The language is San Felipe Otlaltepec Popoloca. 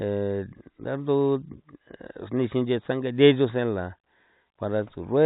nda ndu nixi nge sa nk'e ri chusen la para tsu